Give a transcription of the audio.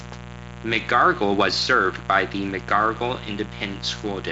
Megargel was served by the Megargel Independent School